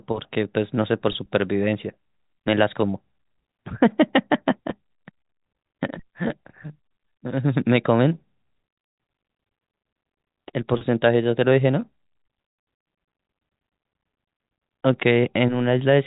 porque, pues no sé, por supervivencia, me las como. Me comen, el porcentaje ya te lo dije, ¿no? Ok, en una isla